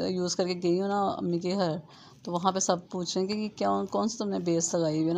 use करके गई हूँ ना अम्मी के घर तो वहाँ पे सब पूछ रहे हैं कि क्या कौन सा तुमने बेस लगाई हुई है